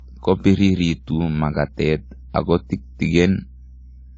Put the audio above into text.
kobiriritu makatet akotiktiken